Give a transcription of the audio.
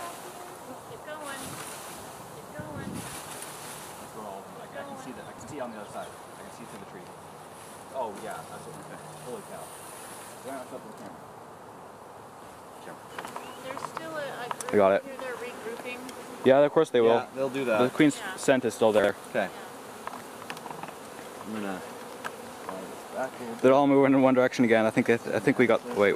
going. Keep going. That's all I, can see that. I can see on the other side. I can see through the tree. Oh yeah, that's what we okay. Holy cow. Yeah, that's up to the camera. Camera. still a, a group I got it. they're regrouping. Yeah, of course they will. Yeah, they'll do that. The queen's yeah. scent is still there. Okay. Yeah. I'm gonna they're all moving in one direction again. I think I, think we got. Wait,